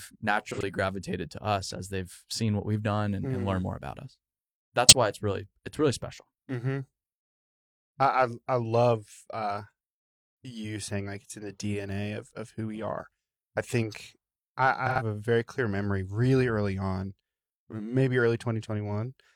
naturally gravitated to us as they've seen what we've done and, mm. and learned more about us that's why it's really it's really special. Mm-hmm. I, I, I love uh, you saying like it's in the DNA of of who we are. I think I, I have a very clear memory, really early on, maybe early 2021,